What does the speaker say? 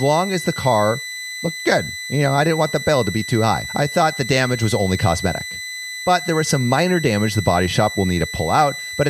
long as the car looked good. You know, I didn't want the bill to be too high. I thought the damage was only cosmetic but there was some minor damage the body shop will need to pull out, but